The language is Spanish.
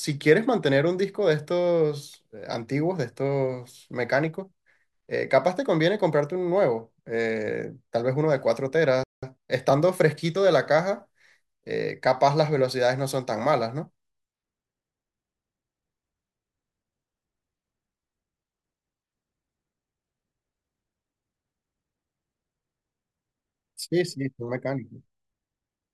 si quieres mantener un disco de estos eh, antiguos, de estos mecánicos, eh, capaz te conviene comprarte un nuevo, eh, tal vez uno de 4 teras. Estando fresquito de la caja, eh, capaz las velocidades no son tan malas, ¿no? Sí, sí, son mecánicos.